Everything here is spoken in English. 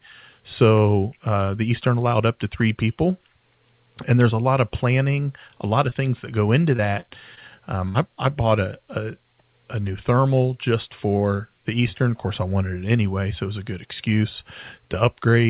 So uh, the Eastern allowed up to three people. And there's a lot of planning, a lot of things that go into that. Um, I, I bought a, a, a, new thermal just for the Eastern. Of course, I wanted it anyway, so it was a good excuse to upgrade.